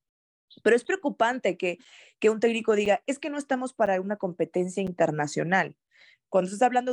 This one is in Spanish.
pero es preocupante que, un técnico diga, es que no estamos para una competencia internacional. Cuando estás hablando